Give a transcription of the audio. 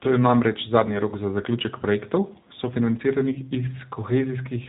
To je namreč zadnji rok za zaključek projektov, sofinanciranih iz kohezijskih